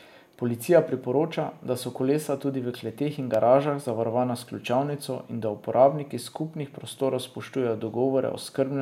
Policija priporoča, da so kolesa tudi v kleteh in garažah zavarovana s ključavnico in da uporabniki skupnih prostorov spoštujejo dogovore o skrbnem